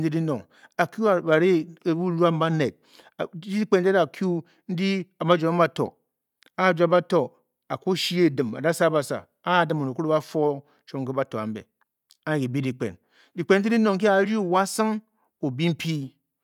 ndi dinong a a-kyu ne bare ke buruam baned, chi dyikpen ndi adaa kyu ndi amuu a ju a bang bato aa kwu shii e-dim a da a sa basaa, a a dim oned okiré o-ba fe o chiom ke bato ambe, anyi dyibi diyikpen Dyikpen ndi dinong ndi aa ryu wa sung o-bii mpii